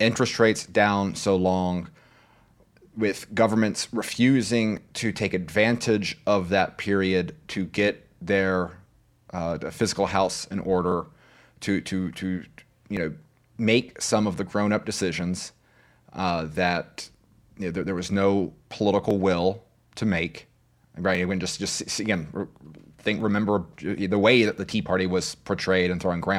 interest rates down so long, with governments refusing to take advantage of that period to get their uh, fiscal house in order, to to to you know make some of the grown-up decisions uh, that you know, there, there was no political will to make. Right, when just just again think remember uh, the way that the Tea Party was portrayed and throwing Graham